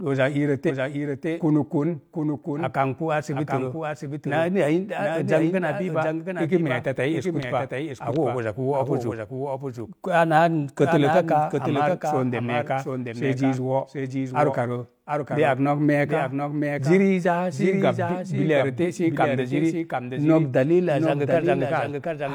oza iirə te’ kunukkun, a kangbu ar sibiti rə naa zangə ka naa piipa, ikə mee teta i eskut pa, akə og oza kə wóopu zuk. ana an kətələka kaa, amaa meeka, sei ziiz wo', ar ukarə. Ri'ak nok meeka, zirii zaa sii gab bilee ai rə te’ sii kamdə ziri nok zangəka zangəkaa az haa